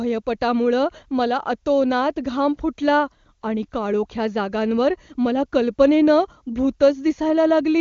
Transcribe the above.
भयपटामुळं मला अतोनात घाम फुटला आणि काळोख्या जागांवर मला कल्पनेनं भुतंच दिसायला लागली.